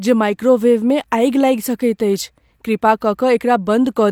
जे माइक्रोवेवमे आगि लागि सकैत अछि। कृपा कऽ कऽ एकरा बन्द कऽ